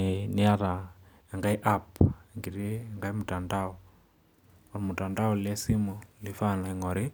niata enkiti app enkiti mtandao lesimu laingori